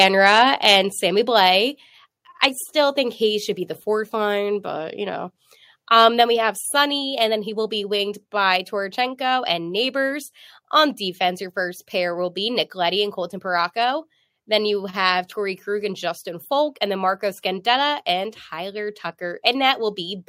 Vrana and Sammy Blais. I still think Hayes should be the fourth line, but you know. Um, then we have Sunny, and then he will be winged by Toropchenko and Neighbours. On defense, your first pair will be Leddy and Colton Parayko. Then you have Torey Krug and Justin Faulk, and then Marco Scandella and Tyler Tucker. And that will be